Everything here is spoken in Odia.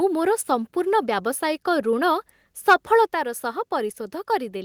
ମୋର ସମ୍ପୂର୍ଣ୍ଣ ବ୍ୟାବସାୟିକ ଋଣ ସଫଳତାର ସହ ପରିଶୋଧ କରିଦେଲି।